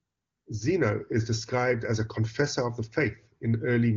Zeno is described as a confessor of the faith in early